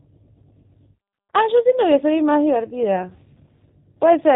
Ah, yo siento que soy más divertida. Puede